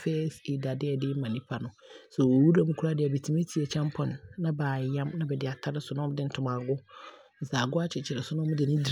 First aid' adeɛ a yɛde ɛɛma nipa no. Sɛ ɔwɔ wuram koraa deɛ a bɛtumi te akyeampɔn ahane na baayam ne bɛde aatare so, na ɔmo de ntomago, na ɔmo de nsaago aakyekyere ne ɔmo de mmirika